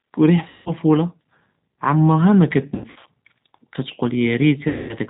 ו רִיחָה לְטפוּלָה עָמְרְהָא מא כאנת תְּנְסָא.